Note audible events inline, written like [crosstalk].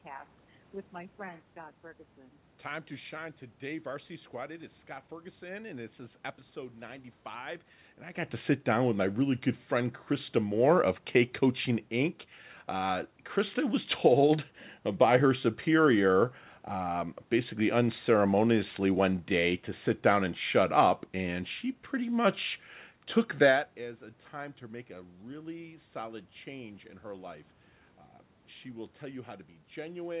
podcast with my friend Scott Ferguson. Time to shine today, Varsity Squad. It is Scott Ferguson, and this is episode 95. And I got to sit down with my really good friend, Krista Moore of K Coaching Inc. Uh, Krista was [laughs] told by her superior, um, basically unceremoniously one day, to sit down and shut up. And she pretty much took that as a time to make a really solid change in her life. Uh, she will tell you how to be genuine,